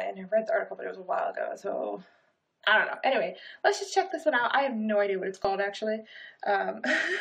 I, read the article, but it was a while ago, so I don't know. Anyway, let's just check this one out. I have no idea what it's called actually. Um,